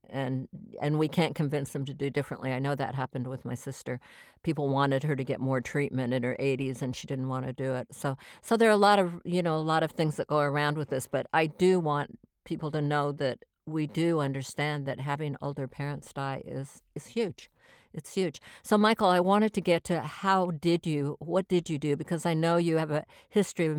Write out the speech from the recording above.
and and we can't convince them to do differently. I know that happened with my sister. People wanted her to get more treatment in her 80s, and she didn't want to do it. So, so there are a lot of you know a lot of things that go around with this. But I do want people to know that we do understand that having older parents die is is huge. It's huge. So Michael, I wanted to get to how did you what did you do because I know you have a history of